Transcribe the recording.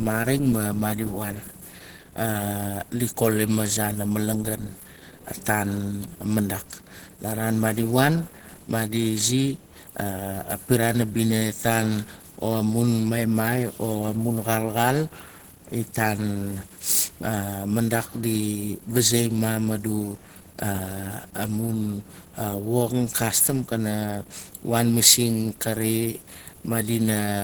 maaring ma maadi waan. A di kolim azaan a malangan atanmandaak. La raan maadi, waan, maadi izi, a pirana bina initan, o mun maimai, o mun xaalxaal itan mandaak, di vazei maam adu, amun woxina kastam kana waan masing kan, maadina